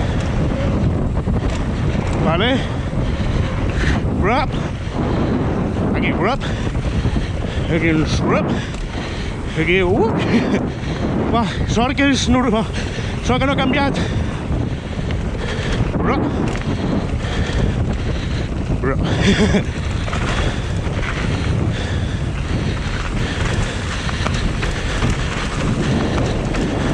Vale. Wrap. Aquí wrap. Aquí el Aquí uh. Va, que es normal. Sort que no ha canviat. Wrap.